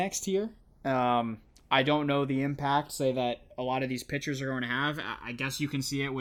next here. Um, I don't know the impact, say that a lot of these pitchers are going to have. I guess you can see it with